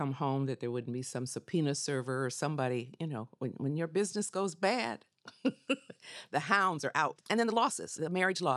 come home that there wouldn't be some subpoena server or somebody, you know, when, when your business goes bad. the hounds are out. And then the losses the marriage loss,